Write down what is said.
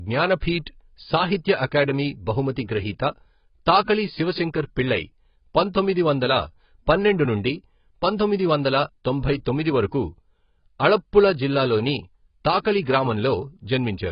Jnanpith, Sahitya academy బహుమతి గ్రహీత తాకళి శివశంకర పిళ్ళై, పంతొమ్మిది వందల పన్నెండు నుండి పంతొమ్మిది వందల తొంభై తొమ్మిది వరకు, అలప్పుళ జిల్లాలోని తాకళి గ్రామంలో జన్మించారు.